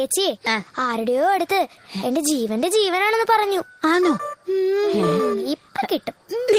മീരേച്ചി ആരുടെയോ അടുത്ത് എന്റെ ജീവന്റെ ജീവനാണെന്ന് പറഞ്ഞു ആണോ